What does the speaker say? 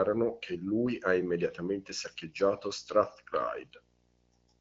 che "lui ha immediatamente saccheggiato Strathclyde.